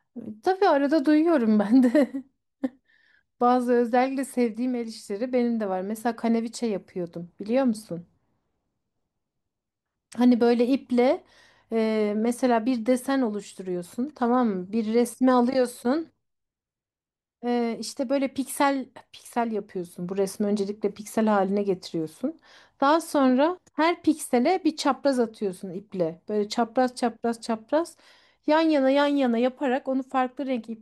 Tabii arada duyuyorum ben de. Bazı özellikle sevdiğim el işleri benim de var. Mesela kaneviçe yapıyordum biliyor musun? Hani böyle iple e, mesela bir desen oluşturuyorsun tamam mı? Bir resmi alıyorsun. Ee, işte böyle piksel piksel yapıyorsun. Bu resmi öncelikle piksel haline getiriyorsun. Daha sonra her piksele bir çapraz atıyorsun iple. Böyle çapraz çapraz çapraz yan yana yan yana yaparak onu farklı renk